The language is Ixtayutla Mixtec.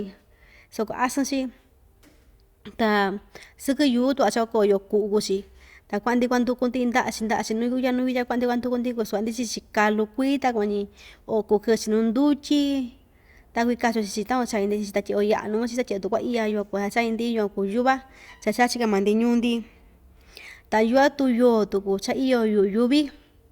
soko asɨɨn‑chi ta sɨkɨ yuu tuꞌva‑chi van koo yoꞌo kuꞌu kuu‑chi ta kuaꞌa‑ndi kuaduku‑ndi ndaꞌa‑chi ndaꞌa‑chi nuu yutya nuu yutya kuaꞌa‑ndi kuanduku‑ndi kuu suaꞌa‑ndi chii‑chi kalu kui takuan‑ñi oo kuu kɨꞌɨ‑chi nuu ndutyi ta kuvi kachun chii‑chi takuan chei‑ndi chii‑chi ta tyiꞌyo yaꞌa nuu‑chi ta tyiꞌyo tukuaa iya yukuan kuu cha chai‑ndi yukuan kuu yuva cha chachi kaa maa‑ndi ñuu‑ndi ta yuva tuyoo tuku cha iyo yuꞌu yuvi